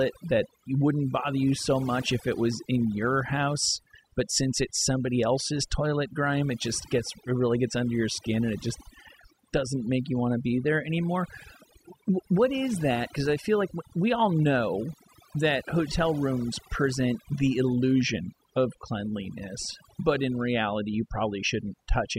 that wouldn't bother you so much if it was in your house, but since it's somebody else's toilet grime, it just gets it really gets under your skin and it just doesn't make you want to be there anymore. what is that? Cuz I feel like we all know that hotel rooms present the illusion of cleanliness but in reality, you probably shouldn't touch